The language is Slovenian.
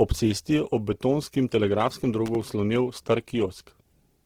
Ob cesti je ob betonskem telegrafskem drogu slonel star kiosk.